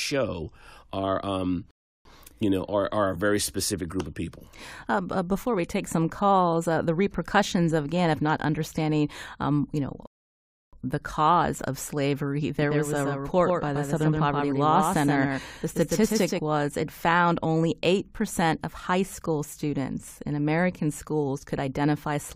show are um, you know, are, are a very specific group of people. Uh, b- uh, before we take some calls, uh, the repercussions of, again, of not understanding, um, you know, the cause of slavery. There was a report by the Southern Poverty Law Center. The statistic was it found only 8% of high school students in American schools could identify